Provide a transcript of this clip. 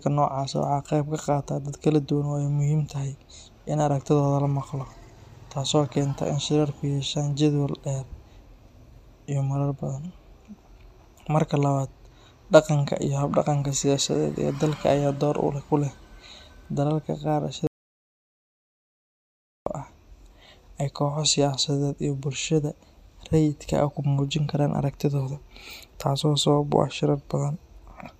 noocaas ah waxaa ka qayb qaata dad kala duwan oo ay muhiim tahay in aragtidooda la maqlo, taas oo keenta in shirarku yeeshaan jadwal dheer iyo marar badan. Marka labaad, dhaqanka iyo hab dhaqanka siyaasadeed ee dalka ayaa door ku leh; dalalka qaar shirarka ay kooxo siyaasadeed iyo bulshada rayidka ah ku muujin karaan aragtidooda, taasoo sabab u ah shirar badan.